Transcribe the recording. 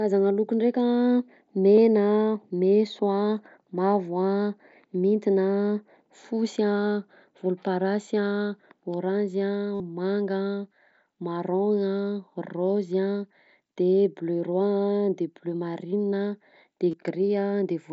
Karazana loko ndreka a ,mena a, maiso a, mavo a ,mintina a, fosy a, voloparasy a, ôranzy a, manga a, marron-gna a ,raozy a, de bleu roi a, de bleu marine a, de gris a, de